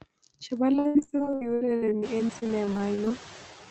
Chebo longisa ko kiurereni eng' sinemo ainon